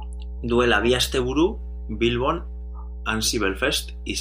Duela bi asteburu Bilbon AnsibleFest